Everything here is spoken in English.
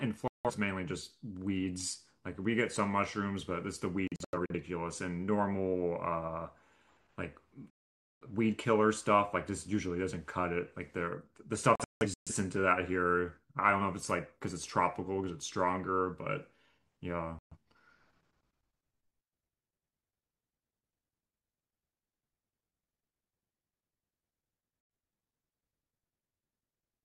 in Florida, it's mainly just weeds. Like we get some mushrooms, but this the weeds are ridiculous. And normal, uh, like weed killer stuff, like this usually doesn't cut it. Like the the stuff's like resistant to that here. I don't know if it's like because it's tropical, because it's stronger, but yeah,